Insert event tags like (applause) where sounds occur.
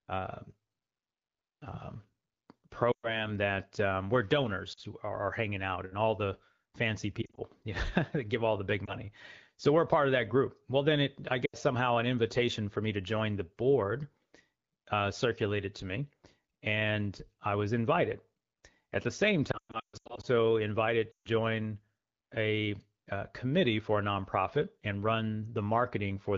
uh, um, program that um, where donors are, are, hanging out and all the fancy people (laughs) you know, (laughs) give all the big money. So we're a part of that group. Well, then it I guess somehow an invitation for me to join the board uh, circulated to me, and I was invited. At the same time, I was also invited join a uh, committee for a nonprofit and run the marketing for